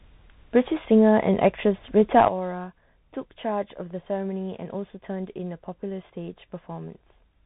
British singer and actress Rita Ora took charge of the ceremony and also turned in A popular stage performance